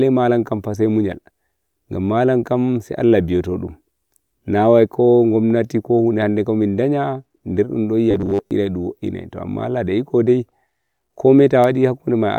malam kamfa sai muchal gam malam kam sai Allah tan biyotodun nawai ko gomnati ko hude ko handekam dacha der dun don yia dun waiinai to amma Allah da ikonsa komai ta wadi hakkudema eh